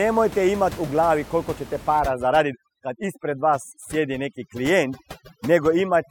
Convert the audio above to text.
nemojte imati u glavi koliko ćete para zaraditi kad ispred vas sjedi neki klijent, nego imajte